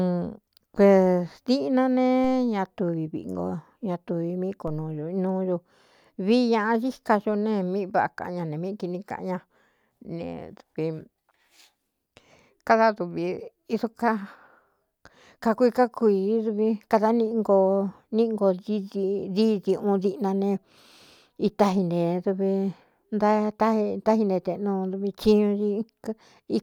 kuēs diꞌna ne ña tuvi viꞌi nko ña tuvi míí konuuū nuudu vií ñāꞌa xi ka du ne mí vaꞌa kaꞌ ña ne míi kīni kaꞌan ña ne dɨvi kada duvi ido kaa kakui ká kuīí duvi kada niꞌi nkoo níꞌi nko dí diuꞌun diꞌna ne itá ji nee duvi nta tátáine teꞌnu dvi chiñu í